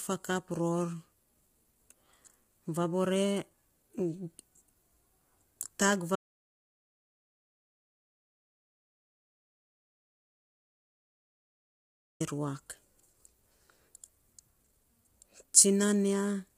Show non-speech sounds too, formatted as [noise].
fakap ror vabore [hesitation] tag ruak. tsina ya.